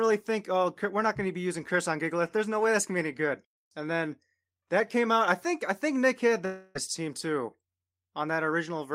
really think, oh, we're not going to be using Curse on Gigalith. There's no way that's going to be any good. And then that came out. I think I think Nick had his team too, on that original